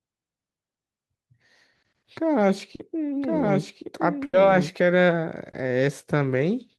Cara, acho que hum, a pior acho que era é, essa também,